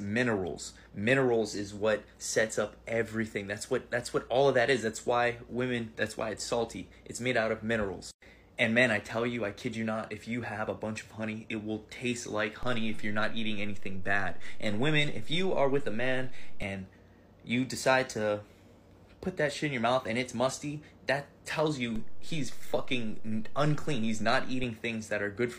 minerals. Minerals is what sets up everything. That's what that's what all of that is. That's why women, that's why it's salty. It's made out of minerals. And man, I tell you, I kid you not, if you have a bunch of honey, it will taste like honey if you're not eating anything bad. And women, if you are with a man and you decide to put that shit in your mouth and it's musty, that tells you he's fucking unclean. He's not eating things that are good